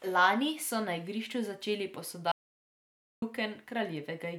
Lani so na igrišču začeli posodabljati lukenj Kraljevega